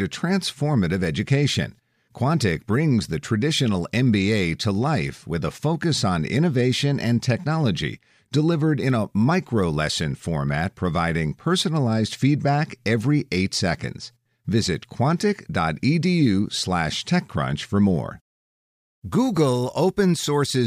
a transformative education. Quantic brings the traditional MBA to life with a focus on innovation and technology, delivered in a micro lesson format, providing personalized feedback every eight seconds. Visit quantic.edu slash TechCrunch for more. Google open sources